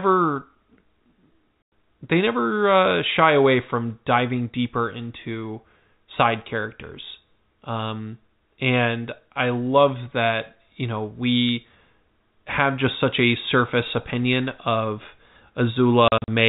never they never uh, shy away from diving deeper into side characters. Um, and I love that, you know, we have just such a surface opinion of Azula,